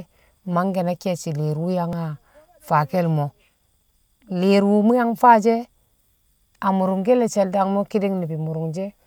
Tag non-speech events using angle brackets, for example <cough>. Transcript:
mangke̱ na ke̱e̱shi̱ li̱r wu yang <noise> a faake̱l mi̱, li̱r wṵ mṵ yang faashi̱e̱ a mṵrṵn ke̱l she̱l dakme̱ ki̱di̱ng ni̱bo̱ mṵrṵnshe̱